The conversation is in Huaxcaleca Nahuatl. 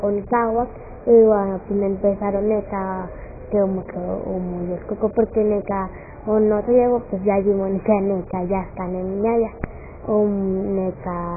onikahwak iwa ps ne nikpensarowa neka ke omotl- omoyolkoko porque neka onotzaya iwan yayimoknekia neka yas kan ne niaya. O neka